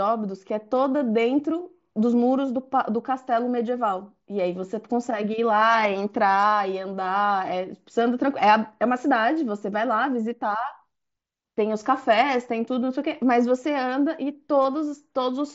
Óbidos que é toda dentro dos muros do, pa- do castelo medieval. E aí você consegue ir lá, entrar e andar, é, você anda tranquilo. É, a- é uma cidade, você vai lá visitar Tem os cafés, tem tudo, não sei o quê, mas você anda e todos, todas as